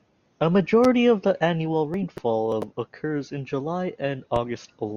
A majority of the annual rainfall of occurs in July and August